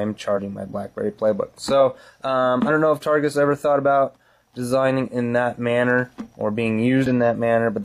am charging my BlackBerry playbook. So um, I don't know if Targus ever thought about designing in that manner or being used in that manner, but